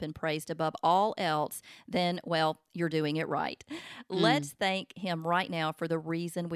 and praised above all else, then, well, you're doing it right. Mm. Let's thank him right now for the reason we